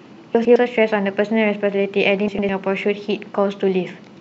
he also stressed on the personal responsibility adding that Singaporeans should heed calls to leave